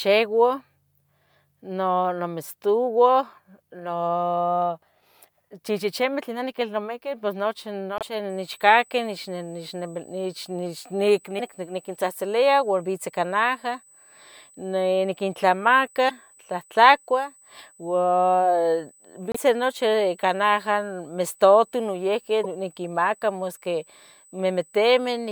Nochichiuah, nomistouh, noo, chichichimitl, neh niquilnamiqui pos nochi, nochi nichcahqui itich, itch, ni pl itch nic- niman niquintzahtzilia ua uitzeh icah naha, niquintlamaca, tlahtlacuah, ua bitzeh nochi icah naha, mistute nuyihqui niquimaca masqui, memetimeh